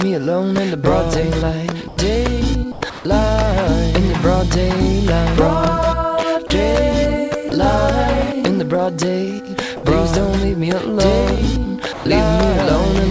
me alone in the broad daylight. Day in the broad daylight, broad daylight, in the broad day. Please don't leave me alone, leave me alone in